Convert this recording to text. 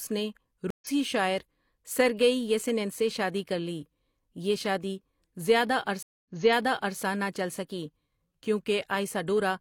نے روسی شاعر سرگیئی یسینن سے شادی کر لی یہ شادی زیادہ عرصہ نہ چل سکی کیونکہ آئسا ڈورا